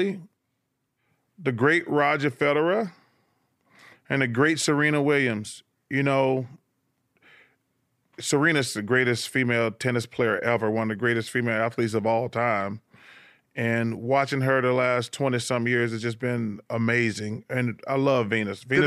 the great Roger Federer and the great Serena Williams. You know, Serena's the greatest female tennis player ever, one of the greatest female athletes of all time and watching her the last 20 some years has just been amazing and i love venus, venus